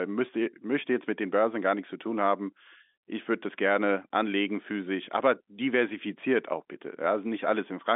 müsste, möchte jetzt mit den Börsen gar nichts zu tun haben. Ich würde das gerne anlegen physisch, aber diversifiziert auch bitte. also nicht alles in